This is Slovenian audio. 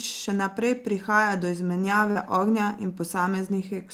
še naprej prihaja do izmenjave ognja in posameznih